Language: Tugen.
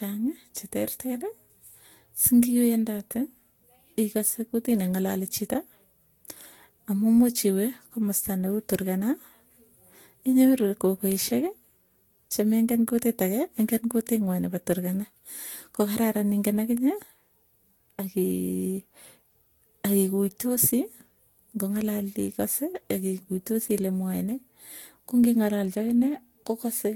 chang che terter, singiwendote igose kutit ne ngalali chito, amu imuch iwe komasta neu turkana, inyoru gogoisiek che mengen kutit age ingen kutinywan nepo turkana, ko kararan ingei akinye akiguitosi ngo ngalal igase akiguitosi ile mwae ne, ko ngi ngalalchi aginye kokase